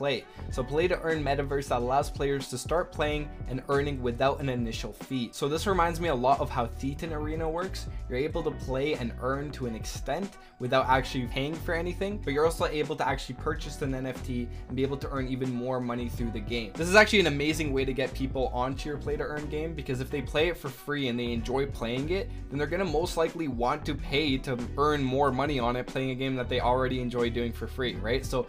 play. So play to earn metaverse that allows players to start playing and earning without an initial fee. So this reminds me a lot of how Thetan Arena works. You're able to play and earn to an extent without actually paying for anything, but you're also able to actually purchase an NFT and be able to earn even more money through the game. This is actually an amazing way to get people onto your play to earn game because if they play it for free and they enjoy playing it, then they're gonna most likely want to pay to earn more money on it playing a game that they already enjoy doing for free, right? So